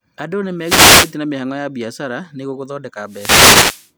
Andũ nĩmegiritithanĩtie na mĩhang'o ya biacara nĩguo gũthondeka mbeca